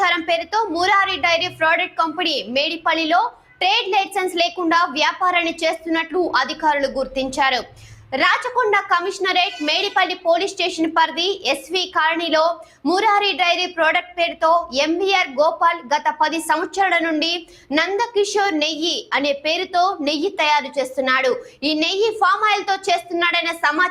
నాచారం పేరుతో Murari dairy product company మేడిపల్లిలో trade licence లేకుండా వ్యాపారాన్ని చేస్తున్నట్లు అధికారులు గుర్తించారు Rachakonda commissionerate Medipalli police station పరిధి ఎస్వి కాలనీలో మురారి డైరీ ప్రోడక్ట్ పేరుతో ఎంవీఆర్ గోపాల్ గత పది సంవత్సరాల నుండి నందకిషోర్ నెయ్యి అనే పేరుతో నెయ్యి తయారు చేస్తున్నాడు ఈ నెయ్యి ఫామ్ ఆయిల్ తో చేస్తున్నాడనే